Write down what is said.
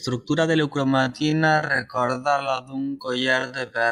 L'estructura de l'eucromatina recorda la d'un collar de